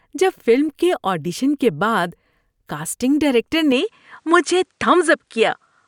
جب فلم کے آڈیشن کے بعد کاسٹنگ ڈائریکٹر نے مجھے تھمبس اپ کیا